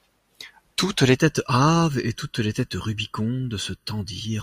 Toutes les têtes hâves et toutes les têtes rubicondes se tendirent